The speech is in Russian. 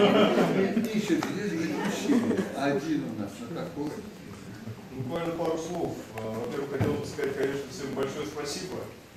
Ищет, здесь говорит, мужчина. Один у нас, ну какой? Буквально пару слов. Э, во-первых, хотел бы сказать, конечно, всем большое спасибо.